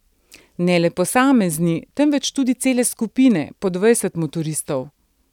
Ne le posamezni, temveč tudi cele skupine, po dvajset motoristov.